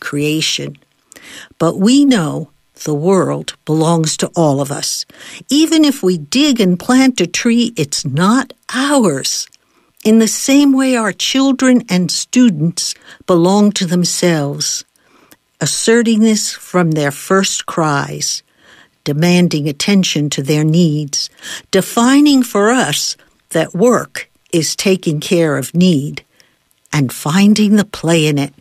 creation. But we know the world belongs to all of us. Even if we dig and plant a tree, it's not ours. In the same way, our children and students belong to themselves, asserting this from their first cries, demanding attention to their needs, defining for us that work is taking care of need, and finding the play in it,